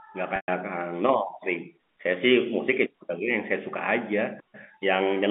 Nggak kayak Kang Nofri. Saya sih musik ya yang saya suka aja, yang